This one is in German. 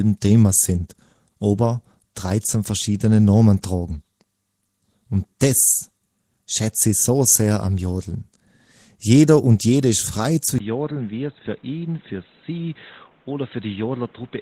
Themas sind, ober 13 verschiedene Normen tragen. Und das schätze ich so sehr am Jodeln. Jeder und jede ist frei zu jodeln, wie es für ihn, für sie oder für die Jodlertruppe